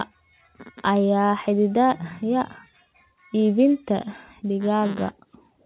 ayaa xaddidaya iibinta digaagga.